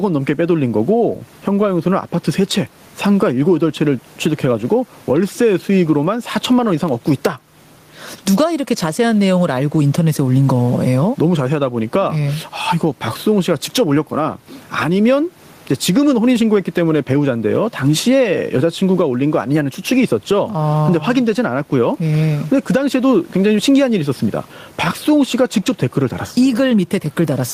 원 넘게 빼돌린 거고 형과 형수는 아파트 3채, 상가 7, 8채를 취득해가지고 월세 수익으로만 4천만 원 이상 얻고 있다. 누가 이렇게 자세한 내용을 알고 인터넷에 올린 거예요? 너무 자세하다 보니까 네. 아 이거 박수홍 씨가 직접 올렸거나 아니면 지금은 혼인 신고했기 때문에 배우자인데요. 당시에 여자친구가 올린 거 아니냐는 추측이 있었죠. 아. 근데 확인되진 않았고요. 예. 근데 그 당시에도 굉장히 신기한 일이 있었습니다. 박수홍 씨가 직접 댓글을 달았어요. 이글 밑에 댓글 달았어요.